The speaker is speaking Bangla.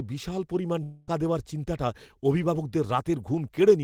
বিশাল পরিমাণ দেওয়ার চিন্তাটা অভিভাবকদের রাতের ঘুম কেড়ে